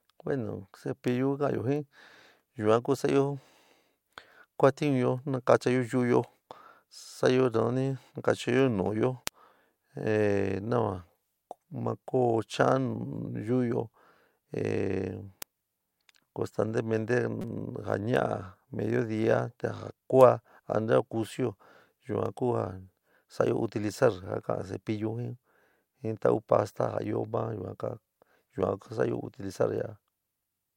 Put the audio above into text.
Bueno cepillu ka'anyo jin yuan ku sa'ayo kuatiúnyo nakachayó yu'úyo sa'ayo nanani nakachayo nu'uyo 'eh nava ma koó cha'án yu'uyo ehh costantemente ja ña'a, medio día te ja kua ante ka kusuyó yuan ku a sa'ayo utilizar ja ka'an cepillú jin ji ta'u pasta ja ɨó ma yuan ka sa'ayo utilizar ya'a.